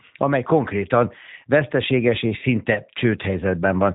amely konkrétan veszteséges és szinte csődhelyzetben van.